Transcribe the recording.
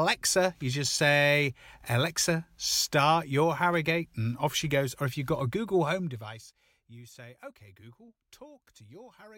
Alexa. You just say, Alexa, start your Harrogate, and off she goes. Or if you've got a Google Home device, you say, OK, Google, talk to your Harrogate